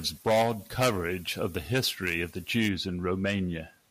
broad coverage of the history of the Jews in Romania.